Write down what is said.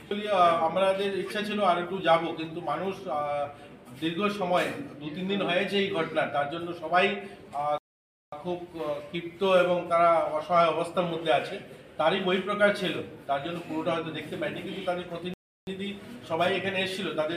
আমাদের ইচ্ছা ছিল আর একটু যাবো কিন্তু মানুষ দীর্ঘ সময় দু তিন দিন হয়েছে এই ঘটনা তার জন্য সবাই খুব ক্ষিপ্ত এবং তারা অসহায় অবস্থার মধ্যে আছে তারই বহিপ্রকার ছিল তার জন্য পুরোটা হয়তো দেখতে পাইনি কিন্তু তাদের প্রতিনিধি সবাই এখানে এসেছিল তাদের